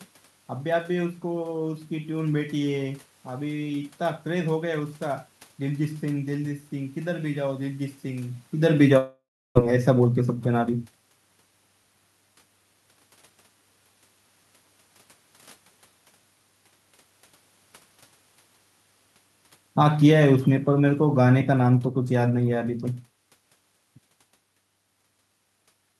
अभी अभी उसको उसकी ट्यून बेटी है अभी इतना क्रेज हो गया है उसका दिलजीत सिंह दिलजीत सिंह किधर भी जाओ दिलजीत सिंह किधर भी जाओ सिंह ऐसा बोल के सब जना रही हाँ किया है उसने पर मेरे को गाने का नाम तो कुछ याद नहीं है अभी तो